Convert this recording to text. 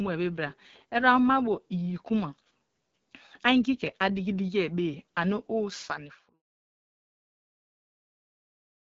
mule be bra etebo ama bo ryi kuma anengi ke a digi digi beye ave own sani frulo na piki ery. Ite na